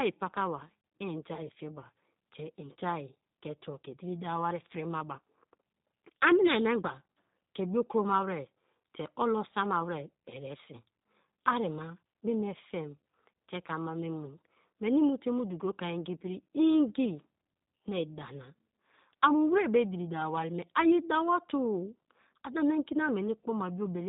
pakaba, iende fie ba te ende ke to tuo ke diri dawo wan frima ba a minai ma gba ke biokroma were te olo sema were eresi arima me me femte ke ama me mu meni mu duko ke ai ngi pri i-ngi na i dana i mu were me diri dawo wari me a ye dawa to-oi a da na ngi na meni kpo ma biobele